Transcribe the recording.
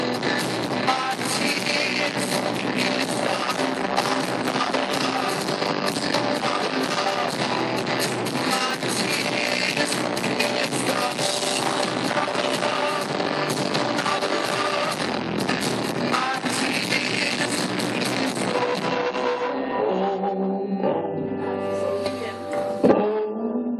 Je